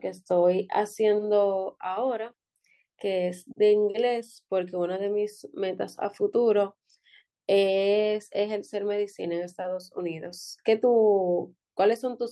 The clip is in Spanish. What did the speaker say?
que estoy haciendo ahora, que es de inglés, porque una de mis metas a futuro es ejercer medicina en Estados Unidos. ¿Qué tú, cuáles son tus